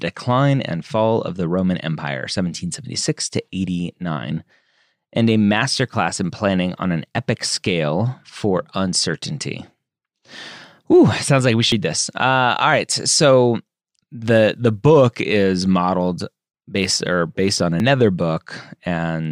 Decline and Fall of the Roman Empire, 1776 to 89, and a masterclass in planning on an epic scale for uncertainty. Ooh, sounds like we should read this. Uh, all right, so the the book is modeled based or based on another book, and